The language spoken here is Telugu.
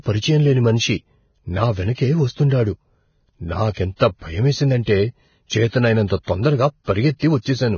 పరిచయంలేని మనిషి నా వెనకే వస్తుండాడు. నాకెంత భయమేసిందంటే చేతనైనంత తొందరగా పరిగెత్తి వచ్చేసాను.